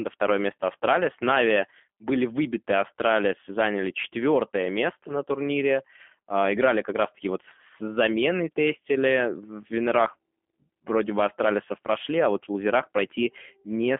второе место Астралис. Нави были выбиты, Астралис заняли четвертое место на турнире. Играли как раз-таки вот с заменой, тестили. В винерах вроде бы Астралисов прошли, а вот в лузерах пройти не